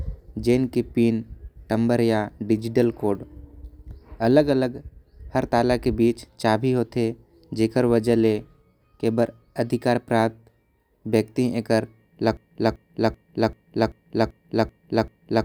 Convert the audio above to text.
जेन के pin number या digital code. अलग अलग हर ताला के बीच चाभी होते। जेकर वजह ले अधिकार प्राप्त व्यक्ति हर